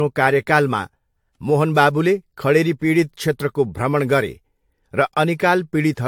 कार्यकालमा, मोहन बाबुले खडेरीपीडित क्षेत्रको भ्रमण गरे र अनिकाल पीडितहरूलाई